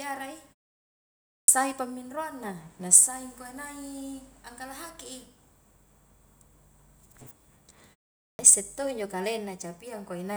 piara i nassai pamminroangna, nassai angkua nai angkalahaki i, isse to injo kalengna capia angkua i